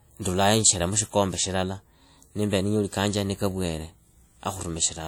ndulayo shelamu shikombe shilala, nimbele ninyoli kanje ni kawere, a khurumikhila